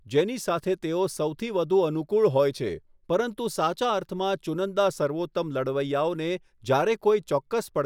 જેની સાથે તેઓ સૌથી વધુ અનુકુળ હોય છે, પરંતુ સાચા અર્થમાં ચુનંદા સર્વોત્તમ લડવૈયાઓને જ્યારે કોઈ ચોક્કસ